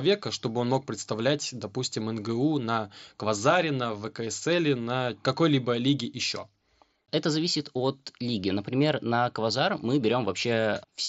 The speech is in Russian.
человека, чтобы он мог представлять, допустим, НГУ на Квазаре, на ВКСЛ, на какой-либо лиге еще? Это зависит от лиги. Например, на Квазар мы берем вообще